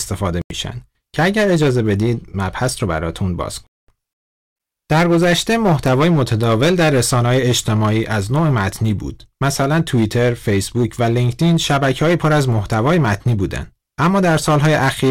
استفاده میشن که اگر اجازه بدید مبحث رو براتون باز کنم. در گذشته محتوای متداول در رسانه‌های اجتماعی از نوع متنی بود. مثلا توییتر، فیسبوک و لینکدین شبکه‌های پر از محتوای متنی بودند. اما در سالهای اخیر